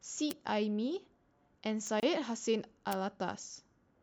Seet Ai Mee and Syed Hussein Alatas